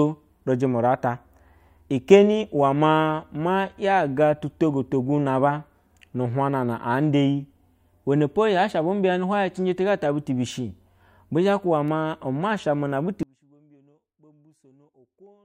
regime rata, iheni uwa maa ma yaga tu togotonabu nu hyena anda iyi uuyenepo yas abu babiyana cinje tugata atwa shi, bu zha tuba umasha butu